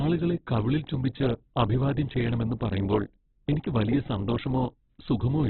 ആളുകളെ കവിളിൽ ചുംബിച്ച് അഭിവാദ്യം ചെയ്യണമെന്ന് പറയുമ്പോൾ എനിക്ക് വലിയ സന്തോഷമോ സുഖമോ